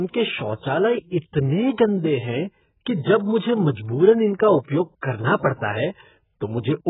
के शौचालय इतने गंदे हैं कि जब मुझे मजबूरन इनका उपयोग करना पड़ता है तो मुझे